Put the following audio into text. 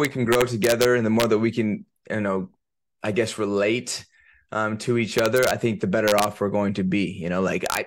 we can grow together, and the more that we can, you know, I guess relate um, to each other, I think the better off we're going to be. You know, like I,